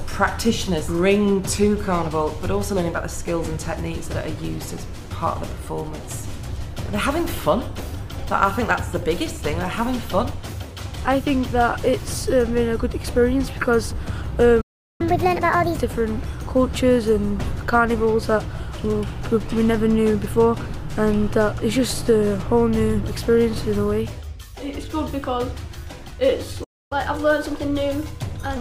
practitioners bring to Carnival, but also learning about the skills and techniques that are used as part of the performance. They're having fun. I think that's the biggest thing, they're having fun. I think that it's um, been a good experience because um, we've learned about all these different cultures and carnivals that we, we never knew before and uh, it's just a whole new experience in a way. It's good because it's like I've learned something new and